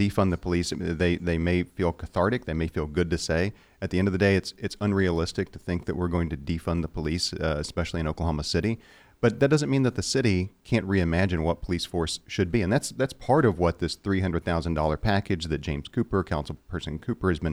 defund the police, they, they may feel cathartic, they may feel good to say. At the end of the day, it's, it's unrealistic to think that we're going to defund the police, uh, especially in Oklahoma City. But that doesn't mean that the city can't reimagine what police force should be. And that's that's part of what this $300,000 package that James Cooper, Councilperson Cooper, has been